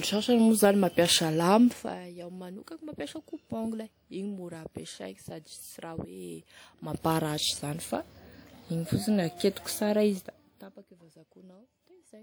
sasany moa zany mampiasa lame fa iaho manokagny mampiasa coupe angle igny mora ampesaigny sady sy raha hoe mamparatry zany fa, igny fosiny aketoky sara da tapaky e vazakohonao da izay.